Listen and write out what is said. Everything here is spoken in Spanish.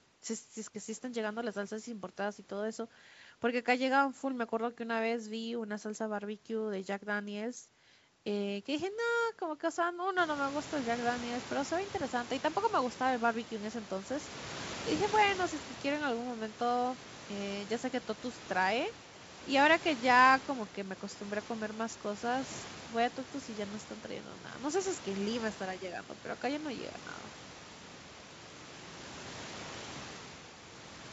si, si es que sí están llegando las salsas importadas y todo eso, porque acá llegaban full. Me acuerdo que una vez vi una salsa barbecue de Jack Daniels eh, que dije, no, como que, o sea, no, no no me gusta el Jack Daniels, pero se ve interesante y tampoco me gustaba el barbecue en ese entonces. Y dije, bueno, si es que quiero en algún momento, eh, ya sé que Totus trae y ahora que ya como que me acostumbré a comer más cosas, voy a Totus y ya no están trayendo nada. No sé si es que en Lima estará llegando, pero acá ya no llega nada.